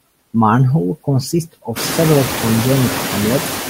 Marnhull consists of several conjoined hamlets,